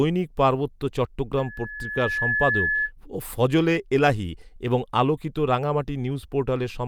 দৈনিক পার্বত্য চট্টগ্রাম পত্রিকার সম্পাদক ফজলে এলাহী এবং আলোকিত রাঙ্গামাটি নিউজ পোর্টালের